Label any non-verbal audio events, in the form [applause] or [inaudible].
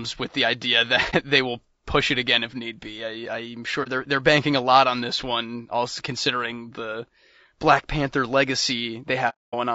with the idea [laughs] that they will push it again if need be. I, am sure they're they're banking a lot on this one, also considering the Black Panther legacy they have going